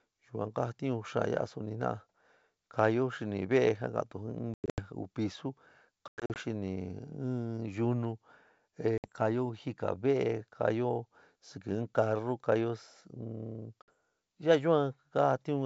yuán ka jatiún xa'an ya'a suni jina'a kaáyo xinɨ ve'é ka kaántoó in ve'é uu pisú kaáyo xinɨ in yunu eh kayo in jiká ve'é, kaáyo sikɨ in carru, kaáyo in ya'a yu'an kajatiún